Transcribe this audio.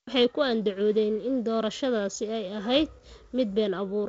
Waxay ku andacoodeen in doorashadaasi ay ahayd mid been abuur